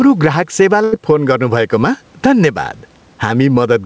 ग्राहक सेवालाई फोन गर्नुभएकोमा धन्यवाद। हामी मद्दत